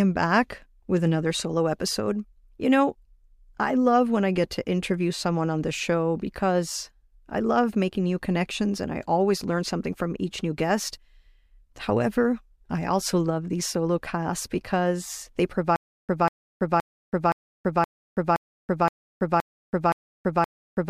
am back with another solo episode. You know, I love when I get to interview someone on the show because I love making new connections and I always learn something from each new guest. However, I also love these solo casts because they provide